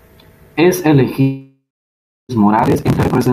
Es elegido morales entre